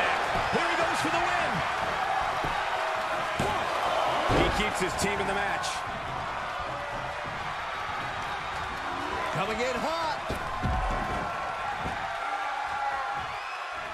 puts his team in the match. Coming in hot.